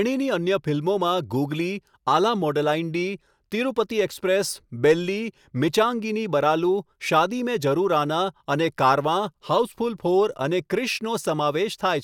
તેણીની અન્ય ફિલ્મોમાં ગુગલી, આલા મોડલાઇન્ડી, તિરુપતિ એક્સપ્રેસ, બેલ્લી, મિંચાગી ની બરાલુ, શાદી મેં જરુર આના, અને કારવાં , હાઉસફુલ ફોર અને ક્રિશનો સમાવેશ થાય